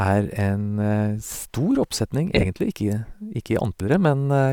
er en stor oppsetning, egentlig ikke ikke i antall skuespillere, men